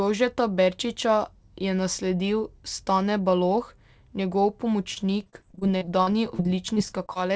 Jožeta Berčiča je nasledil Stane Baloh, njegov pomočnik bo nekdanji odlični skakalec